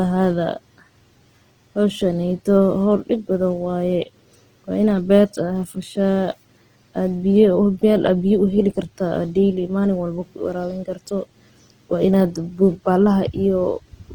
khibradaada, howshaaneytow wa xool dib badan waye, wa inad berta ad fashaa, ad biya uxeeli karta daily, malin walbo warawinikarto, wa inad baxalaxa iyo